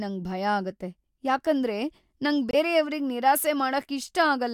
ನಂಗ್ ಭಯ ಆಗತ್ತೆ, ಯಾಕಂದ್ರೆ, ನಂಗ್ ಬೇರೇವ್ರಿಗ್ ನಿರಾಸೆ ಮಾಡಕ್ ಇಷ್ಟ ಆಗಲ್ಲ.